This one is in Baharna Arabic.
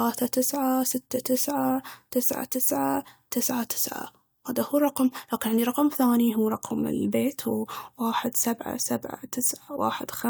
ثلاثة تسعة ستة تسعة تسعة تسعة تسعة تسعة. هاذا هو رقم لكن عندي رقم ثاني هو رقم البيت وهو واحد سبعة سبعة تسعة واحد